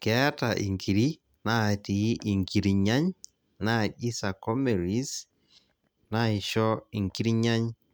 keeta inkiri naatii inkirnyany naaji sarcomeres naaisho inkirnyany